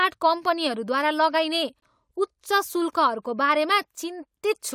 Card कम्पनीहरूद्वारा लगाइने उच्च शुल्कहरूको बारेमा चिन्तित छु।